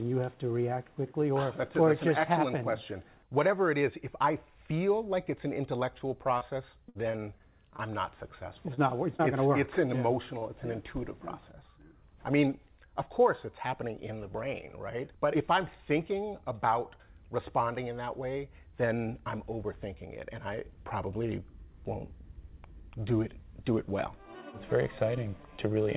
and you have to react quickly or, that's a, or it just an excellent question. Whatever it is, if I feel like it's an intellectual process, then I'm not successful. It's not, it's not going to work. It's an yeah. emotional, it's an intuitive process. I mean, of course, it's happening in the brain, right? But if I'm thinking about responding in that way, then I'm overthinking it, and I probably won't do it do it well. It's very exciting to really